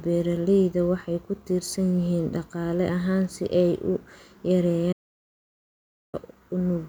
beeralayda waxay ku tiirsan yihiin dhaqaale ahaan si ay u yareeyaan unugga.